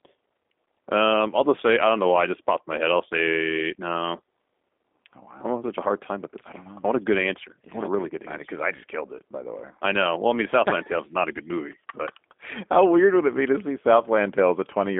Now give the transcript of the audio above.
Um, I'll just say I don't know why I just popped my head. I'll say no. Oh, wow. I'm having such a hard time with this. I don't know. I want a good answer. Yeah, I want a really dude. good answer. Because I just killed it, by the way. I know. Well, I mean, Southland Tales is not a good movie, but how weird would it be to see Southland Tales, a 20 year